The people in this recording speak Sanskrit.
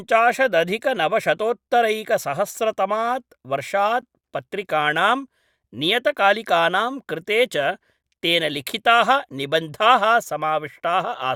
अष्टपञ्चाशदधिकनवशतोत्तरैकसहस्रतमात् वर्षात् पत्रिकाणां नियतकालिकानां कृते च तेन लिखिताः निबन्धाः समाविष्टाः